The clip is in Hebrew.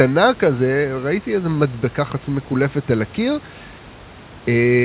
כזה, ראיתי איזו מדבקה חצי מקולפת על הקיר.